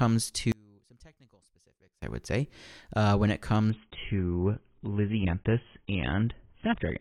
comes to some technical specifics, I would say, uh, when it comes to Lisianthus and snapdragons.